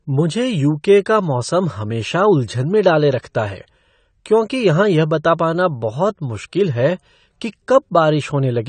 मुझे U. K. का मौसम हमेशा उलझन में डाले रखता है क्योंकि यहाँ यह बता पाना बहुत मुश्किल है कि कब बारिश होने